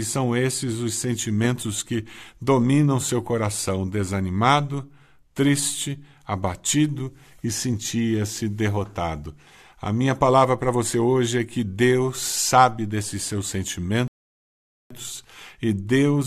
são esses os sentimentos que dominam seu coração: desanimado, triste, abatido e sentia-se derrotado. A minha palavra para você hoje é que Deus sabe desses seus sentimentos e Deus